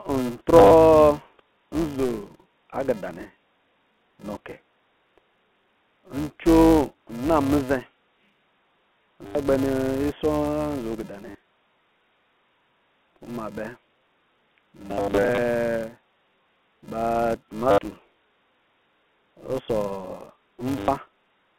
ntrɔ nzo akida nnɛ nɔ kɛ, ncoo nna mizɛ kɔ̄ nagbɛ nɔ isɔ anzo akida nnɛ kɔ̄ ma bɛ nna gbɛ ba tumafo, ɔsɔ̄ nva: